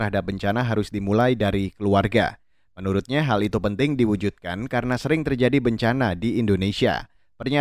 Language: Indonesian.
terhadap bencana harus dimulai dari keluarga. Menurutnya hal itu penting diwujudkan karena sering terjadi bencana di Indonesia.